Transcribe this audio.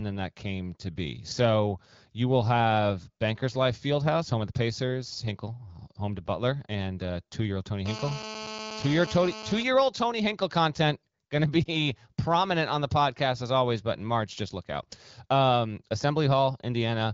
then that came to be. So you will have Bankers Life Fieldhouse, home of the Pacers, Hinkle, home to Butler, and uh, two year old Tony Hinkle. Two year Tony, two year old Tony Hinkle content going to be prominent on the podcast as always, but in March, just look out. Um, Assembly Hall, Indiana,